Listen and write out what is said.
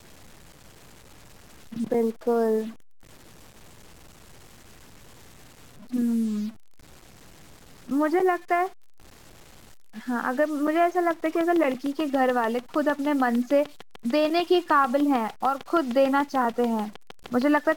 बिल्कुल हम्म मुझे लगता है हाँ अगर मुझे ऐसा लगता है कि अगर लड़की के घर वाले खुद अपने मन से देने के काबिल हैं और खुद देना चाहते हैं मुझे लगता है